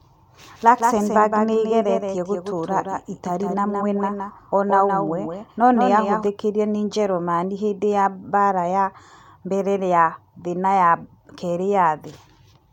Luxembourg nĩ ĩgeretie gũtũũra ĩtarĩ na mwena o na ũmwe, no nĩ yahũthĩkire nĩ Njerumani hĩndĩ ya Mbaara ya Mbere ya Thĩ na ya Kerĩ ya Thĩ.